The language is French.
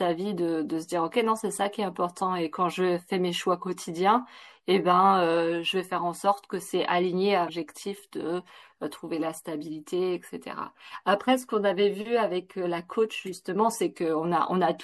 sa vie de de se dire OK, non, c'est ça qui est important et quand je fais mes choix quotidiens, eh ben euh, je vais faire en sorte que c'est aligné objectif de euh, trouver la stabilité, etc. Après, ce qu'on avait vu avec euh, la coach justement, c'est que on a on a